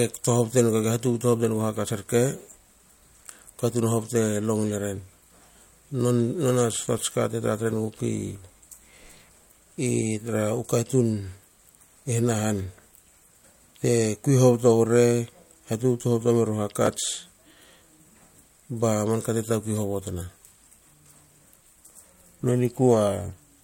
kto hobtenga ge hatubtu hobtengu hakats rke. katun hobte longle ren non nonats toats ka te tra tren gukui tru katun i hna han te kui hobto wore hatubtu hobto meru hakats ba manka te takui hobotna nonikua